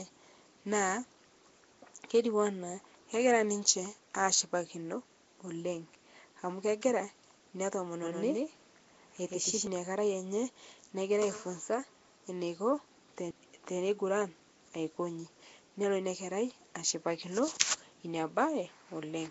naa ketuwana kegira ninshe ashipakino oleng' amu kegira inia tomononi aitiship inia kerai enye negira aifunza neiko teneiguran aikonji nelo inia kerai ashipakino inia bai oleng'.